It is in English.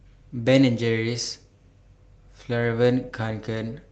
Ben and Jerry's Fjallraven Kanken